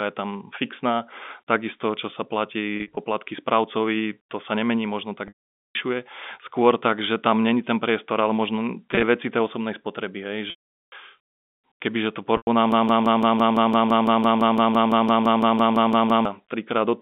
je tam fixná, takisto čo sa platí poplatky správcovi, to sa nemení, možno tak zvyšuje skôr, takže tam není ten priestor, ale možno tie veci tej osobnej spotreby, hej, že Kebyže to porovnám hovoria trikrát do